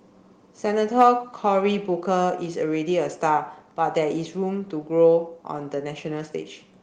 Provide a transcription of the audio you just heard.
Senator Cory Booker is already a star but there is room to grow on the national stage